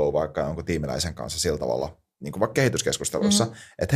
vaikka jonkun tiimiläisen kanssa sillä tavalla, niin kuin vaikka kehityskeskustelussa, mm-hmm. että